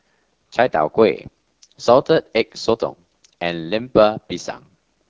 Chai Tow Kway Salted Egg Sotong and Lemper Pisang